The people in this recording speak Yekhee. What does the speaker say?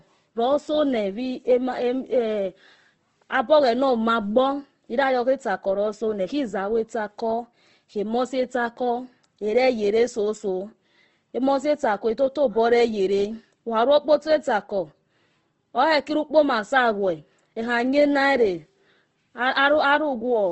losona, obo oguena ma agbor iyayo aja etsako losono. hoizaauo asatsekhe omosi etsako. eleyola sose omosi etsako etotobola wale, ukhe ruo opotso etsaleo okhararakilo ukpo omo asaghue okha knkew nalo alakho,